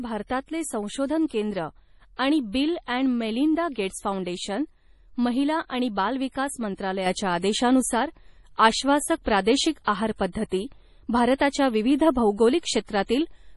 भारतातले संशोधन केंद्र आणि Bill and Melinda Gates Foundation, महिला आणि बाल विकास मंत्रालयाच्या आदेशानुसार, आश्वासक प्रादेशिक आहार पध्दती, भारताच्या विविध भौगोलिक क्षेत्रातील